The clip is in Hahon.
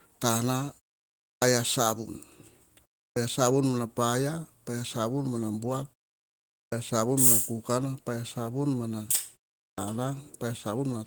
tana, paia savun. Paia savun mana paia, paia savun mana buak, paia savun mana kukana, paia savun mana kukana, paia savun mana tana, paia savun mana